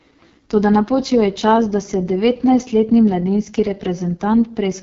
Toda napočil je čas, da se devetnajstletni mladinski reprezentant